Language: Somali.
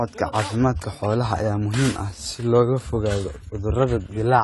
socodka caafimaadka xoolaha ayaa muhiim ah si looga fogaado cudurro dillaaca.